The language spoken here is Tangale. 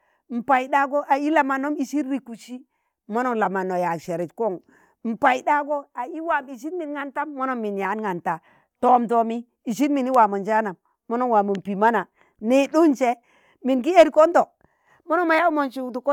npaiɗago a i la manon isin rikudsi monon la manọ yaag serus koṇ, npaidago a i waam isin min kantam mọnọn min yaan kanta toom doomi isin mini waamọn jaanam mọnọn waa mọ pii mana niɗɗun sẹ min gi ed kọndọ mọnọn mọ yaa n'ssugdu